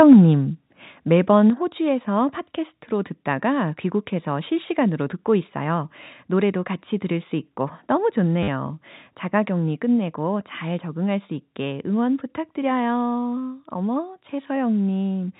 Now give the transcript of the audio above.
최서영님. 매번 호주에서 팟캐스트로 듣다가 귀국해서 실시간으로 듣고 있어요. 노래도 같이 들을 수 있고 너무 좋네요. 자가격리 끝내고 잘 적응할 수 있게 응원 부탁드려요. 어머, 최서영님.